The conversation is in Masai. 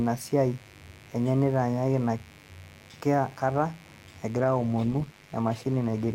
ina siiai enye natanyaki ina kata egira aomunu emashini